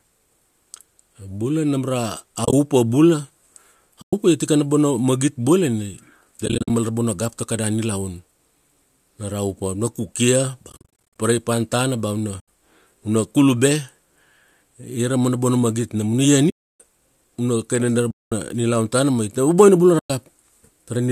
Bula nam ra a upa bula. upa ia tikana bona magit bula ni tele na mal ra bona gap ta kada nilaun. Na ra upa na kukia bea una paraipan tana bea una, una kulube ia ra mana bona magit nam una ienia una kairene ra nilaun tana ma tavaboina bula gap tara